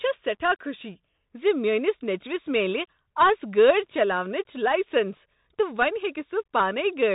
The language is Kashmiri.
چھےٚ سیٹھاہ خوشی ز میٛٲنس نیٚچوس میلییہِ از گٲڑۍ چلاونٕچ لایسنٛس تہٕ وۄنۍ ہیٚکہ سہ پانے گٲڑۍ